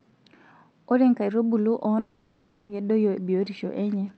Ore nkaitubulu kedoyio biyotisho enye.